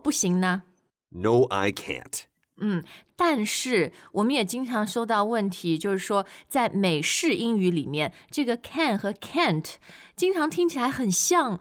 No, I can't. 嗯，但是我们也经常收到问题，就是说在美式英语里面，这个 can 和 can't 经常听起来很像，